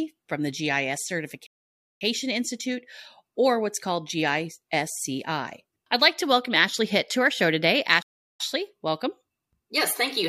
from the GIS Certification Institute, or what's called GISCI. I'd like to welcome Ashley Hitt to our show today. Ashley, welcome. Yes, thank you.